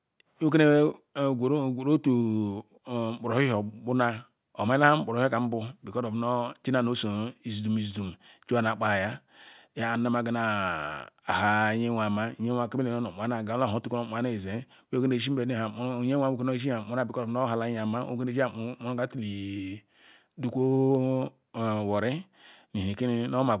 ngboro hibo ghuna omakana nhe ngbuo- hiho kam nbu because of njina nuh osoh izudum izudum nyah nnama na ayah amahia nye nweh maneh ezeh nye wah ziko nu eji ham obula nheji ama exactly dukwo warri nhi kini because noh omagwu